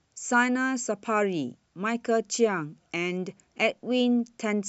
Zainal Sapari Michael Chiang and Edwin